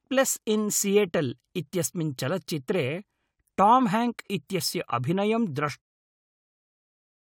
Sleepless in Seattle इत्यस्मिन् चलच्चित्रे Tom Hank इत्यस्य अभिनयं द्रष्टुं विशुद्धः